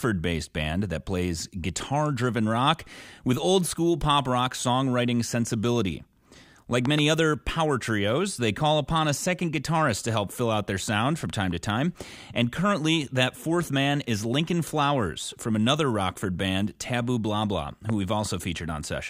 based band that plays guitar driven rock with old school pop rock songwriting sensibility. Like many other power trios, they call upon a second guitarist to help fill out their sound from time to time. And currently, that fourth man is Lincoln Flowers from another Rockford band, Taboo Blah Blah, who we've also featured on sessions.